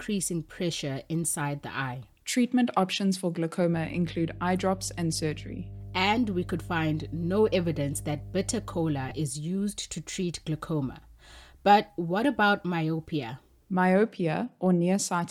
increasing pressure inside the eye. Treatment options for glaucoma include eye drops and surgery. And we could find no evidence that bitter cola is used to treat glaucoma. But what about myopia? Myopia, or nearsightedness,